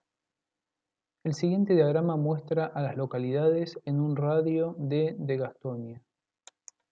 El siguiente diagrama muestra a las localidades en un radio de de Gastonia.